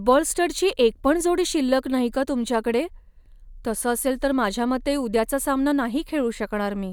Football स्टडची एकपण जोडी शिल्लक नाही का तुमच्याकडे? तसं असेल तर माझ्या मते उद्याचा सामना नाही खेळू शकणार मी.